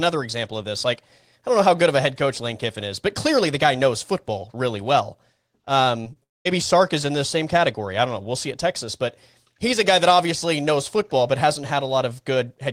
another example of this. Like I don't know how good of a head coach Lane Kiffin is, but clearly the guy knows football really well. Um, maybe Sark is in this same category. I don't know. We'll see at Texas, but he's a guy that obviously knows football but hasn't had a lot of good head